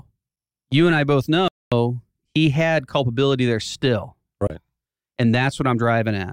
you and I both know he had culpability there still. Right. And that's what I'm driving at.